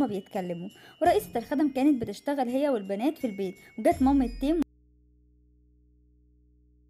بيتكلموا ورئيسة الخدم كانت بتشتغل هي والبنات في البيت وجت مامة تيم